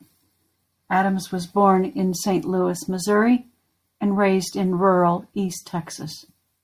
Adams was born in Saint Louis, Missouri, and raised in rural East Texas.